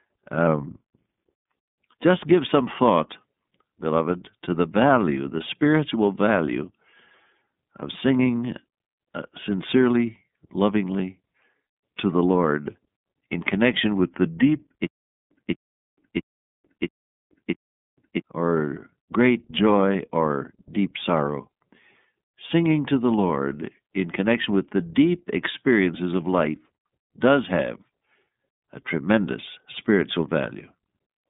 Um, just give some thought, beloved, to the value, the spiritual value of singing uh, sincerely lovingly to the Lord in connection with the deep or great joy or deep sorrow. Singing to the Lord in connection with the deep experiences of life does have a tremendous spiritual value.